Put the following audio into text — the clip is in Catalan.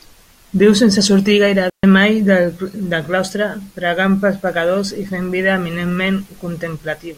Viu sense sortir gairebé mai del claustre, pregant pels pecadors i fent vida eminentment contemplativa.